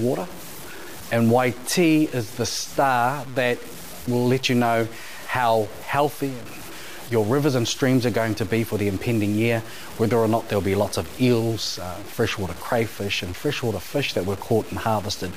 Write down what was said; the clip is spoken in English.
water, and Waiti is the star that will let you know how healthy your rivers and streams are going to be for the impending year, whether or not there'll be lots of eels, uh, freshwater crayfish, and freshwater fish that were caught and harvested